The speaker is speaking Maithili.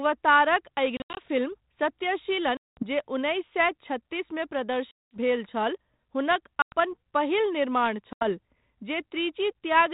भगवतारक अगिला फिल्म, सत्यशीलन जे उन्नीस सए छत्तीस मे प्रदर्शित भेल छल , हुनक पहिल निर्माण छल, जे त्रिची